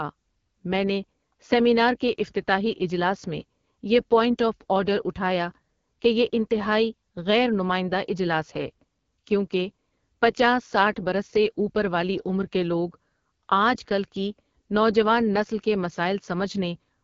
میں نے سیمینار کے افتتاحی اجلاس میں یہ پوائنٹ آف آرڈر اٹھایا کہ یہ انتہائی غیر نمائندہ اجلاس ہے کیونکہ پچاس ساٹھ برس سے اوپر والی عمر کے لوگ آج کل کی نوجوان نسل کے مسائل سمجھنے